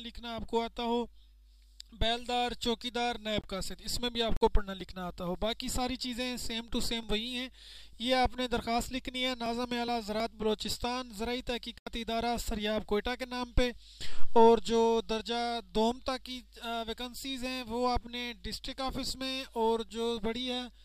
लिखना आपको आता हो बैलदार चौकीदार नैब कासिद इसमें भी आपको पढ़ना लिखना आता हो बाकी सारी चीज़ें सेम टू सेम वही हैं ये आपने दरख्वास्त लिखनी है नाजम अला ज़रात बलोचिस्तान ज़रूरी तहकीकती इदारा सरियाब कोयटा के नाम पर और जो दर्जा दोमता की वैकन्सीज़ हैं वो आपने डिस्ट्रिक ऑफिस में और जो बड़ी है